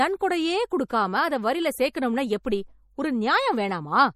நன்கொடையே குடுக்காம அத வரில சேக்கணும்னா எப்படி? ஒரு நியாயம் வேணாமா?